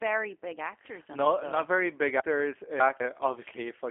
very big actors, no, it, not very big actors. Uh, obviously, it fucking